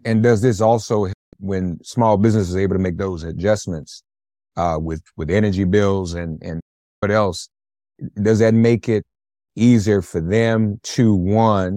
and does this also help when small businesses are able to make those adjustments uh, with with energy bills and and what else? Does that make it easier for them to one